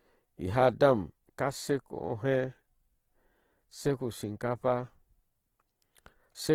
Ihadam ka shek ohee ashek ushinkafa shek